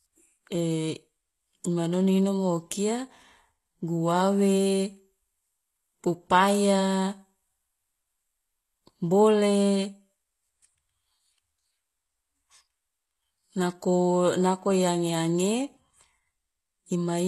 i ma nonu inomo o kia guawe, pupaya, bole nako nako i ange ange i